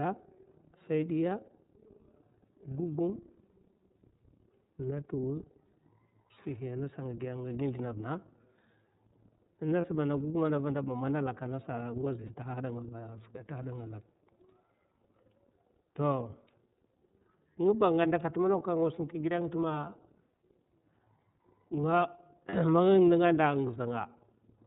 sai diya a gugun ana tuwuz skwihiya’a nasa a ngagi sldina’ a vina in nasba ana vannda ana gugumeba mana laka nasa a ngoziya ata halta nga skwi ta halla nga sunkad giddai a, a nga tina nga man nga nda a ngizanga